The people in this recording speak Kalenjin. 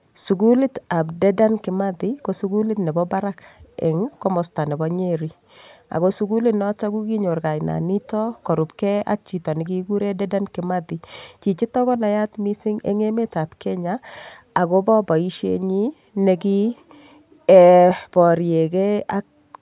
Sukulitab Dedan Kimathi ko sukulit nebo barak eng' komosta nebo Nyeri ako sukulinito koinyoru kainanito korupgei ak chito nekikikuree Dedan Kimathi chichito konayaat mising' eng' emetab Kenya akobo boishenyi nekiboriegei ak